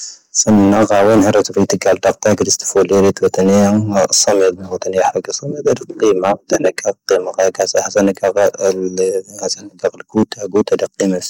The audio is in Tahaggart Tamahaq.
ⵜⴰⴳⵓⵜ ⴽⴰⵍⴽ ⵏⴰⵙⴻⵔⵍ ⵍⵉ ⵏⴰⵙⴻⵎⵉ